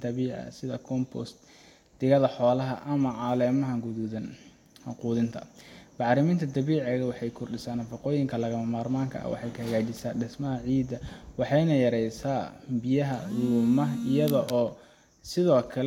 dabiici ah sida compost, digada xoolaha, ama caleemaha qudhuntay. Bacriminta dabiiciga ah waxay kordhisaa nafaqooyinka lagama maarmaanka ah, waxay hagaajisaa dhismaha ciidda, waxayna yareysaa biyaha luma iyadoo sidoo kale